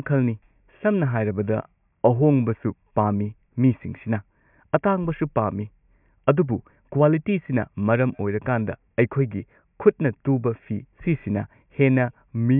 ꯃꯈꯜꯅꯤ ꯁꯝꯅ ꯍꯥꯏꯔꯕꯗ ꯑꯍꯣꯡꯕꯁꯨ ꯄꯥꯝꯃꯤ ꯃꯤꯁꯤꯡꯁꯤꯅ ꯑꯇꯥꯡꯕꯁꯨ ꯄꯥꯝꯃꯤ ꯑꯗꯨꯕꯨ ꯀ꯭ꯋꯥꯂꯤꯇꯤꯁꯤꯅ ꯃꯔꯝ ꯑꯣꯏꯔꯀꯥꯟꯗ ꯑꯩꯈꯣꯏꯒꯤ ꯈꯨꯠꯅ ꯇꯨꯕ ꯐꯤ ꯁꯤꯁꯤꯅ ꯍꯦꯟꯅ